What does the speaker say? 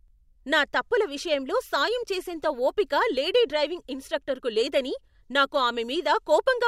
నా తప్పుల విషయంలో సాయం చేసేంత ఓపిక లేడీ డ్రైవింగ్ ఇన్స్ట్రక్టర్కు లేదని నాకు ఆమె మీద కోపంగా